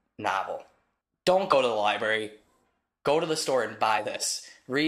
novel. Don't go to the library. Go to the store and buy this. Read